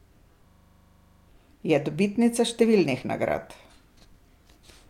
Je dobitnica številnih nagrad.